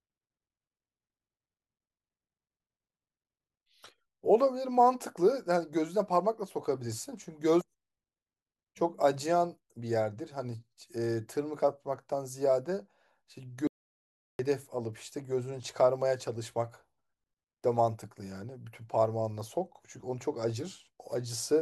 Olabilir mantıklı. Yani gözüne parmakla sokabilirsin. Çünkü göz çok acıyan bir yerdir. Hani e, tırmık atmaktan ziyade işte gözünü hedef alıp işte gözünü çıkarmaya çalışmak da mantıklı yani. Bütün parmağınla sok. Çünkü onu çok acır. O acısı